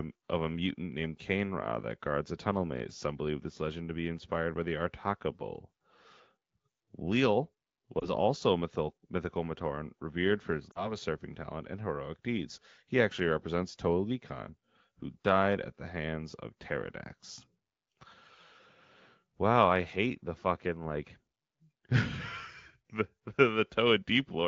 of a mutant named Kane Ra that guards a tunnel maze. Some believe this legend to be inspired by the Artakha Bull. Leal was also a mythil- mythical Matoran, revered for his surfing talent and heroic deeds. He actually represents Toa Lhikan, who died at the hands of Teridax. Wow, I hate the fucking like the the, the Toa Deep lore